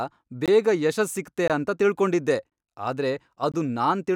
ಬೇಗ ಯಶಸ್ ಸಿಕ್ತೆ ಅಂತ ತಿಳ್ಕೊಂಡಿದ್ದೆ, ಆದ್ರೆ ಅದು ನಾನ್